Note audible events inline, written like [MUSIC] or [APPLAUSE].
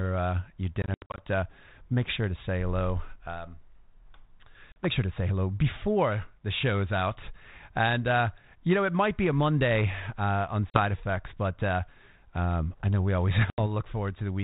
your uh, your dinner. But uh, make sure to say hello. Um, make sure to say hello before the show is out. And uh, you know, it might be a Monday uh, on Side Effects, but uh, um, I know we always [LAUGHS] look forward to the